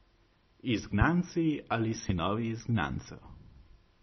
Izgnanci ali sinovi izgnancev.